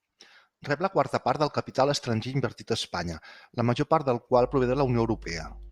Rep la quarta part del capital estranger invertit a Espanya, la major part del qual prové de la Unió Europea.